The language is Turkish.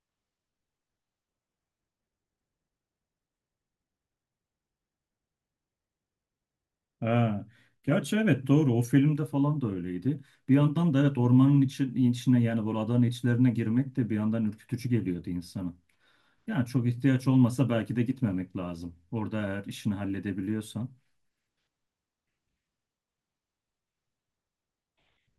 Ha. Gerçi evet doğru o filmde falan da öyleydi. Bir yandan da evet ormanın içi, içine yani bu adanın içlerine girmek de bir yandan ürkütücü geliyordu insana. Yani çok ihtiyaç olmasa belki de gitmemek lazım. Orada eğer işini halledebiliyorsan.